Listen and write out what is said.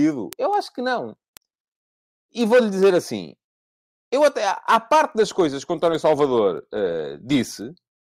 eu acho que não. E vou-lhe dizer assim: eu até, à parte das coisas que o António Salvador uh, disse,